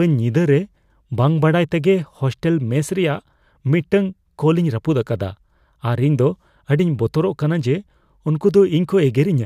ᱧᱤᱫᱟᱹ ᱨᱮ ᱵᱟᱹᱝ ᱵᱟᱰᱟᱭ ᱛᱮᱜᱮ ᱦᱳᱥᱴᱮᱞ ᱢᱮᱥ ᱨᱮᱭᱟᱜ ᱢᱤᱫᱴᱟᱝ ᱠᱚᱞᱤᱧ ᱨᱟᱹᱯᱩᱫ ᱟᱠᱟᱫᱟ ᱟᱨ ᱤᱧ ᱫᱚ ᱟᱹᱰᱤᱧ ᱵᱚᱛᱚᱨᱚᱜ ᱠᱟᱱᱟ ᱡᱮ ᱩᱝᱠᱩ ᱫᱚ ᱤᱧ ᱠᱚ ᱮᱜᱮᱨᱤᱧᱟ